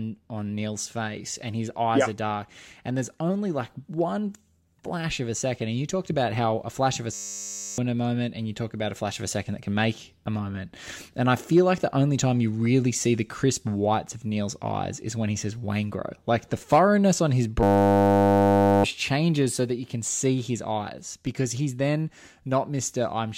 on on Neil's face, and his eyes yep. are dark. And there's only like one flash of a second. And you talked about how a flash of a ruin a moment, and you talk about a flash of a second that can make a moment. And I feel like the only time you really see the crisp whites of Neil's eyes is when he says Waingro. Like the furrowness on his brow almost changes so that you can see his eyes because he's then not Mr. I'm